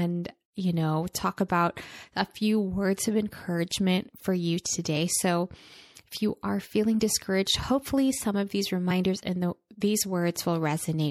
and you know, talk about a few words of encouragement for you today. So, if you are feeling discouraged, hopefully some of these reminders and the, these words will resonate